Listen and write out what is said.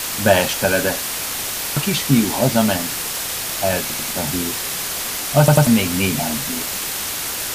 Beesteledett, a kisfiú hazament, eltelt a hét, aztán még néhány hét.